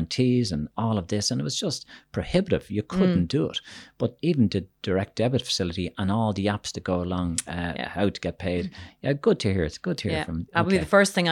guarantees and all of this. And it was just prohibitive. You couldn't mm. do it. But even the direct debit facility and all the apps that go along, uh, yeah. how to get paid. Mm. Yeah, good to hear. It's good to hear yeah. from. Okay. That would be the first thing